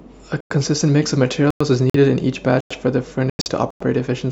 a consistent mix of materials is needed in each batch for the furnace to operate efficiently